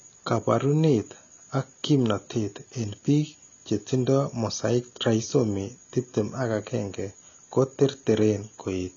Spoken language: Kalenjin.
Kaabarunet ak kimnateet eng' biik che tindo mosaic trisomy 21 ko terteren koet.